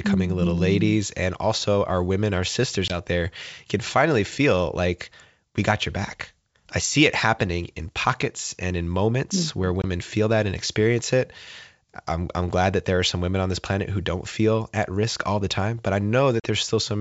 becoming mm-hmm. little ladies, and also our women, our sisters out there can finally feel like we got your back. I see it happening in pockets and in moments mm-hmm. where women feel that and experience it. I'm, I'm glad that there are some women on this planet who don't feel at risk all the time, but I know that there's still so